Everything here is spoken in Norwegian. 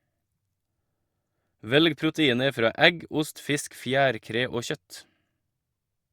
Velg proteiner fra egg, ost, fisk, fjærkre og kjøtt.